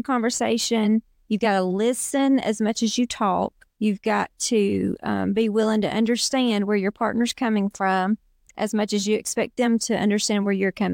conversation. You've got to listen as much as you talk. You've got to um, be willing to understand where your partner's coming from as much as you expect them to understand where you're coming